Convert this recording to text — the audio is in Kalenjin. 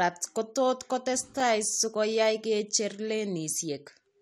kotot kotestai sikoyai kicher lenisiek